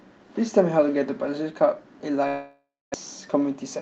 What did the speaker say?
please tell me how to get to Pasir Ris Elias Community